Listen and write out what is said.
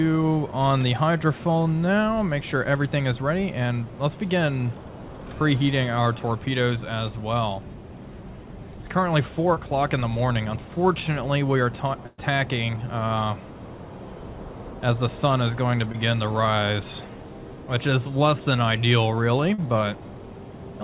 you on the hydrophone now. Make sure everything is ready. And let's begin preheating our torpedoes as well. It's currently 4 o'clock in the morning. Unfortunately, we are attacking uh, as the sun is going to begin to rise. Which is less than ideal, really, but at